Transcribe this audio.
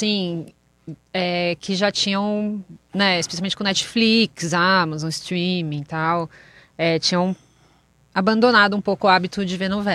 assim, é, que já tinham, né, especialmente com Netflix, Amazon, streaming e tal, é, tinham abandonado um pouco o hábito de ver novela,